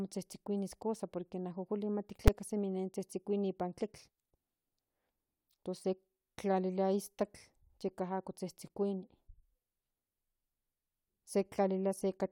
mozhekuiis kosa por que in ajojolin tleka semi nen zhekuini nipan tletl pues se tlalilia iztakl se ako zhezhekini se tlalilia se